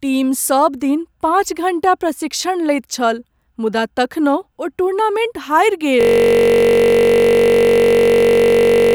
Team सबदिन पाँच घण्टा प्रशिक्षण लैत छल मुदा तखनहुँ ओ टूर्नामेन्ट हारि गेल।